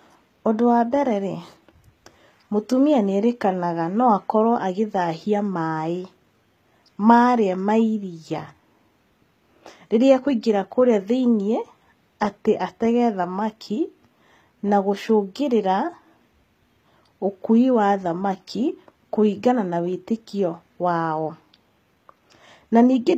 ũndũ wa mbere-rĩ mũtumia nĩ erĩkanaga no akorwo agĩthahia maaĩ marĩa ma iria, rĩrĩa ekũingĩra kũrĩa thĩ-inĩ atĩ atege thamaki na gũcũngĩrĩra ũkui wa thamaki kũringana na wĩtĩkio wao. na ningĩ